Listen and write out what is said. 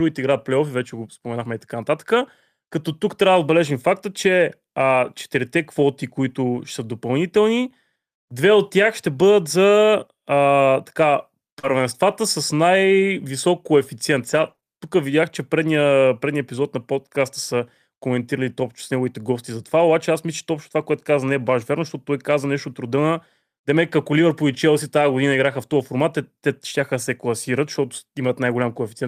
другите играят плейофи, вече го споменахме и така нататък. Като тук трябва да отбележим факта, че а, четирите квоти, които ще са допълнителни, две от тях ще бъдат за а, така, първенствата с най-висок коефициент. Сега, тук видях, че предния, предния епизод на подкаста са коментирали Топчо с неговите гости за това, обаче аз мисля, че Топчо това, което каза не е баш верно, защото той каза нещо от рода на Демек, ако Ливърпул и Челси тази година играха в този формат, те, те щяха се класират, защото имат най-голям коефициент